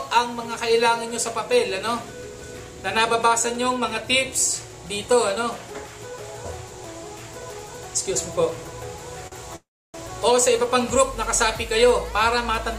ang mga kailangan niyo sa papel, ano, na nababasa nyo mga tips dito, ano, Excuse me po. O sa iba pang group, nakasapi kayo para matandaan